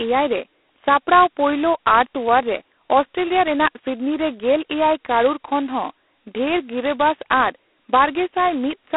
ᱮᱭᱟᱭ ᱼᱨᱮ ᱥᱟᱯᱲᱟᱣ ᱯᱳᱭᱞᱳ ᱟᱨᱛᱷᱚ ᱟᱣᱟᱨ ᱨᱮ ᱚᱥᱴᱨᱮᱞᱤᱭᱟ ᱨᱮᱱᱟᱜ ᱥᱤᱰᱱᱤᱨᱮ ᱜᱮᱞ ᱮᱭᱟᱭ ᱠᱟᱹᱨᱩᱲ ᱠᱷᱚᱱᱦᱚᱸ ᱰᱷᱮᱨ ᱜᱤᱨᱟᱵᱟᱥ ᱟᱨ ᱵᱟᱨᱜᱮᱥᱟᱭ ᱢᱤᱛ